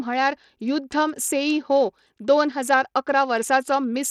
म्हळ्यार युद्धम सेई हो दोन हजार अकरा वर्साचो